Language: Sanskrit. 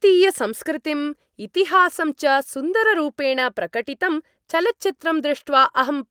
भारतीयसंस्कृतिं, इतिहासं च सुन्दररूपेण प्रकटितं चलच्चित्रं दृष्ट्वा अहं